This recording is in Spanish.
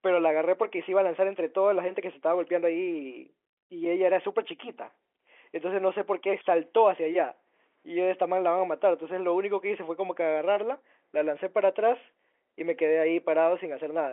pero la agarré porque se iba a lanzar entre toda la gente que se estaba golpeando ahí y, y ella era súper chiquita. Entonces no sé por qué saltó hacia allá. Y yo de esta man la van a matar. Entonces lo único que hice fue como que agarrarla, la lancé para atrás y me quedé ahí parado sin hacer nada.